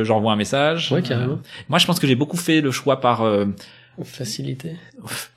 j'envoie un message. Ouais, moi je pense que j'ai beaucoup fait le choix par facilité.